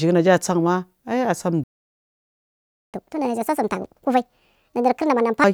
giyi tu naja sanma ai asandu tunda naja sa sumtagu kuvaiyi tunda najan faadija